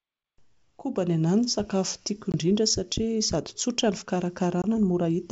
Koba ny ahy no sakafo tiako indrindra satria sady tsotra ny fikarakarana no mora hita